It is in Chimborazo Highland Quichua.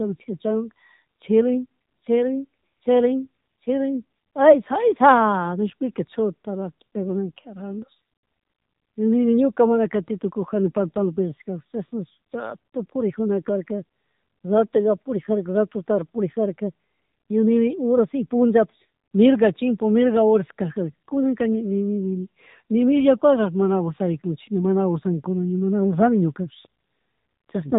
chawanka chilin, chilin, chilin, chilin ayshay, ayshay nishpika chuta vaquitakunaka carambas nini ñuka mana katitukukujuna kawshasi rato purijunakarka rato purijarka tarpurijarka ña nini horas y punlla pish mirga chimpo, mirga horas kajarka kunanka ni, ni, ni, ni media cuadrata mana abonsharikunchik ña mana abonsankuna ña mana abonsani ñukapish chashna